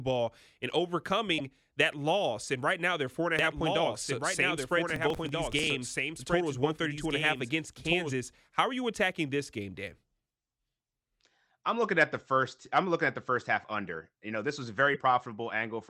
and overcoming that loss. And right now they're four and a half point dogs. So same spreads in both of these games. The total is 132 and a half against Kansas. How are you attacking this game, Dan? I'm looking at the first. I'm looking at the first half under. You know, this was a very profitable angle for